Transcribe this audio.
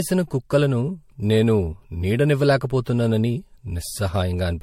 కుక్కలను నేను నీడనివ్వలేకపోతున్నానని నిస్సహాయంగా